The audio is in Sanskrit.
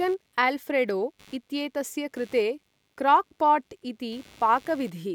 अल्फ्रेडो इत्येतस्य कृते क्रॉक्पॉ ट् इति पाकविधिः ।